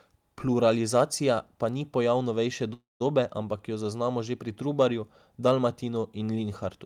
Pluralizacija pa ni pojav novejše dobe, ampak jo zaznamo že pri Trubarju, Dalmatinu in Linhartu.